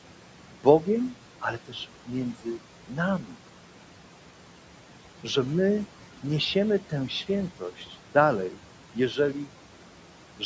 Bogiem, ale też między nami. Że my niesiemy tę świętość dalej, jeżeli